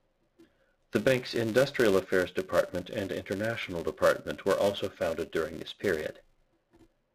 The bank's industrial affairs department and international department were also founded during this period.